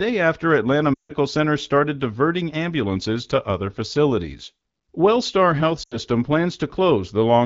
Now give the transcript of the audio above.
day after Atlanta Medical Center started diverting ambulances to other facilities. Wellstar Health System plans to close the